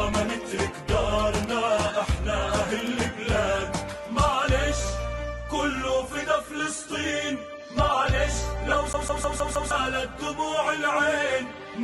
ما نترك دارنا احنا اهل البلاد معلش كله فدا فلسطين معلش لو سالت دموع العين